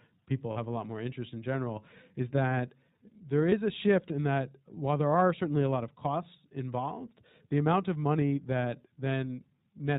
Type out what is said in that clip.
people have a lot more interest in general is that there is a shift in that while there are certainly a lot of costs involved the amount of money that then nets